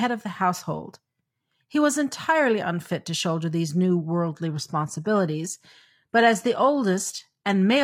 head of the household. He was entirely unfit to shoulder these new worldly responsibilities, but as the oldest and